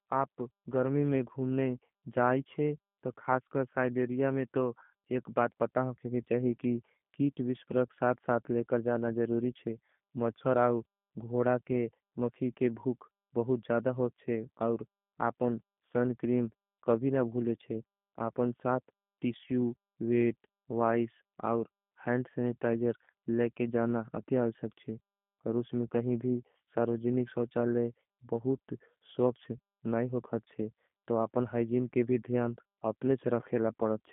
आप गर्मी में घूमने जायी छे तो खासकर साइबेरिया में तो। एक बात पता होगी कि चाही कि कीट विश्परक साथ साथ लेकर। जाना ज़रूरी छे मच्छराव घोडा के मखी के भूक बहुत ज़्यादा होत। छे और आपन संक्रीम कभी न भूले छे आपन साथ टिस्यू वेट। वाइस और हैंड सेनेटाजर लेकर जाना अत्याल सक छे और। उसमें कहीं भी सारोजीनिक सौचाले बहुत सूख छे नहीं होगा छे। तो आपन हाईजीन के भी ध्यान अपने से रखेला पड़त